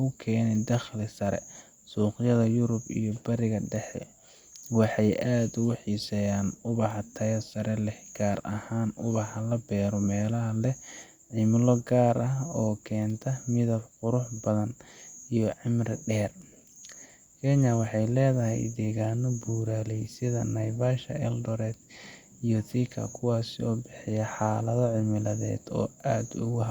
uu keeno dakhli sare. Suuqyada Yurub iyo Bariga Dhexe waxay aad u xiiseeyaan ubaxa tayo sare leh, gaar ahaan ubaxa la beero meelaha leh cimilo gaar ah oo keenta midab qurux badan iyo cimri dheer. Kenya waxay leedahay deegaanno buuraley ah sida Naivasha, Eldoret, iyo Thika, kuwaas oo bixiya xaalado cimiladeed oo aad ugu